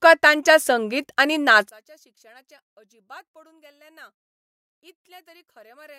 तांच्या संगीत आनी नाचाच्या शिक्षणाचें अजिबात पडून गेल्लें ना, इतलें तरी खरें मरे?